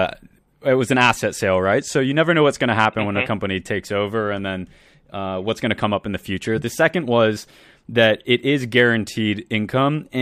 it was an asset sale, right? So you never know what's going to happen mm-hmm. when a mm-hmm. company takes over, and then uh, what's going to come up in the future. The second was that it is guaranteed income,